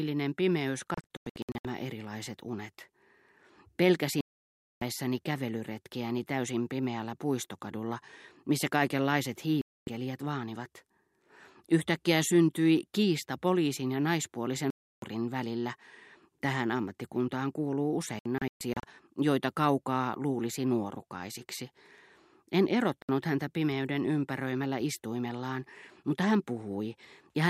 äkillinen pimeys kattoikin nämä erilaiset unet. Pelkäsin pitkittäessäni kävelyretkiäni täysin pimeällä puistokadulla, missä kaikenlaiset hiiviskelijät vaanivat. Yhtäkkiä syntyi kiista poliisin ja naispuolisen ajurin välillä. Tähän ammattikuntaan kuuluu usein naisia, joita kaukaa luulisi nuorukaisiksi. En erottanut häntä pimeyden ympäröimällä istuimellaan, mutta hän puhui, ja